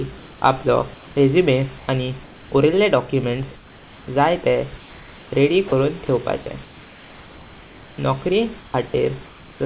आपलो रेज़्यूमे आनी उरील डॉक्युमेंट्स जाइ तेह रेडी करून ठेव्याचें। नोकरी